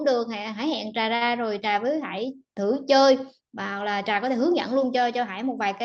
được Hải, Hải hẹn Trà ra rồi Trà với Hải thử chơi và là Trà có thể hướng dẫn luôn cho cho Hải một vài